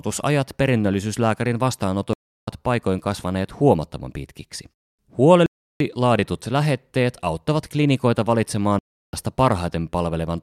jonotusajat perinnöllisyyslääkärin vastaanotoille ovat paikoin kasvaneet huomattavan pitkiksi. Huolellisesti laaditut lähetteet auttavat klinikoita valitsemaan potilasta parhaiten palvelevan